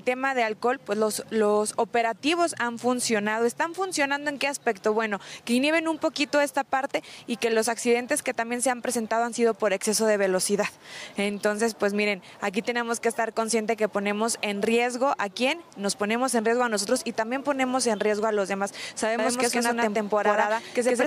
tema de alcohol, pues los, los operativos han funcionado. ¿Están funcionando en qué aspecto? Bueno, que inhiben un poquito esta parte y que los accidentes que también se han presentado han sido por exceso de velocidad. Entonces, pues miren, aquí tenemos que estar consciente que ponemos en riesgo a quién, nos ponemos en riesgo a nosotros y también ponemos en riesgo a los demás. Sabemos que es una temporada que se presta